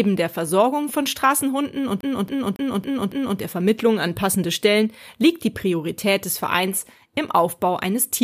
der Versorgung von Straßenhunden und der Vermittlung an passende Stellen liegt die Priorität des Vereins im Aufbau eines